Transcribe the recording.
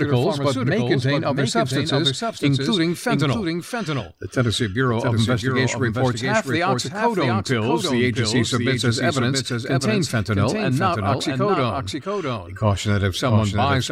pharmaceuticals but may contain other substances, including fentanyl. The Tennessee Bureau of Investigation reports half the oxycodone pills the agency submits as evidence contain fentanyl and not oxycodone. They caution that if